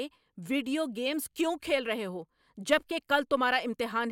video games کیوں کھیل رہے ہو جب کہ کل تمہارا امتحان